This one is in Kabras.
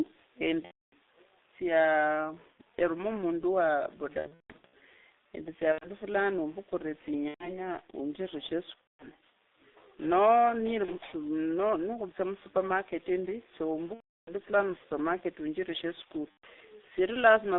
enditsye erume mundu wa boda boda endi tya fulani uambukure tsinyanyawuunjire sheskulu noo niri khuri noo nirikhutsya musupamarket endi tya umbukure fulani musupamarketi waanjiresheskulu siri lasma